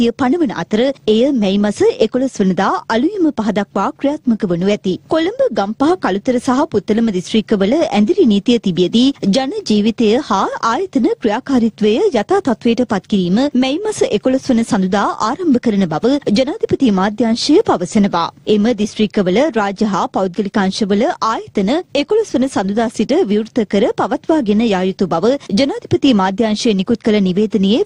පනවන අතර එය මෙයි මස එකොළොස් වනදා අලුයම පහදක්වා ක්‍රියාත්මක වනු ඇති. ඇති. කොළඹ ගම්පහ කළුතර සහ පුත්තලම දිස්ත්‍රික්කවල ඇඳිරි නීතිය තිබියදී ජන ජීවිතය හා ආයතන ක්‍රියාකාරීත්වය යථා තත්ත්වයට පත්කිරීම මැයි මස 11 වන සඳුදා ආරම්භ කරන බව ජනාධිපති මාධ්‍යංශය පවසනවා. එම දිස්ත්‍රික්කවල රාජ්‍ය හා පෞද්ගලිකාංශවල ආයතන 11 වන සඳුදා සිට විවෘත කර පවත්වාගෙන යා යුතු බව ජනාධිපති මාධ්‍යංශය නිකුත් කළ නිවේදනයේ